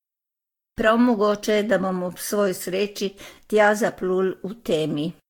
Prav mogoče je, da bom ob svoji sreči tja zaplul v temi.